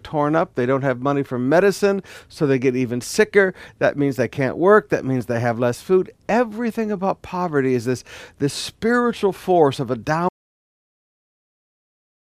torn up. They don't have money for medicine, so they get even sicker. That means they can't work. That means they have less food. Everything about poverty is this, this spiritual force of a downward